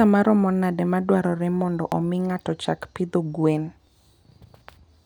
maromo nade madwarore mondo omi ng'ato ochak pidho gwen?